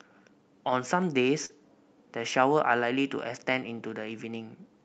on some days the shower are likely to extend into the evening